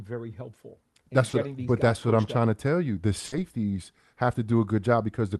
very helpful that's what, but that's what I'm up. trying to tell you. The safeties have to do a good job because the